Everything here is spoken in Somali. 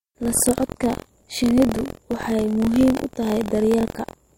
La socodka shinnidu waxay muhiim u tahay daryeelka.